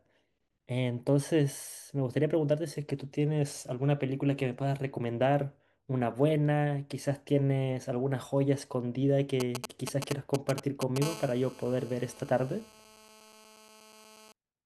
Entonces, me gustaría preguntarte si es que tú tienes alguna película que me puedas recomendar, una buena, quizás tienes alguna joya escondida que, que quizás quieras compartir conmigo para yo poder ver esta tarde.